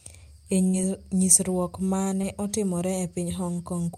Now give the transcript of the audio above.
e nyisruok ma ne otimore e piny Hong Kong